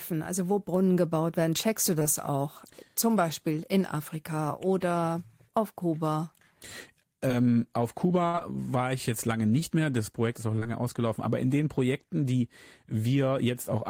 also wo Brunnen gebaut werden? Checkst du das auch? Zum Beispiel in Afrika oder auf Kuba? Ähm, auf Kuba war ich jetzt lange nicht mehr. Das Projekt ist auch lange ausgelaufen. Aber in den Projekten, die wir jetzt auch